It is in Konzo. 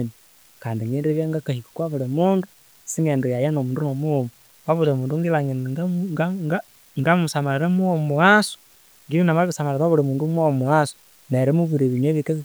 kandi ngendi ngakahika okwa buli mundu singendi ghaya nomundu no mughuma. Obuli mundu ngilangira ind ngamulangira ngowo mughaso. Ngibya ngamabirilangira omundu mwa wa mughaso neri mubwira ebinywa ebikakanganaya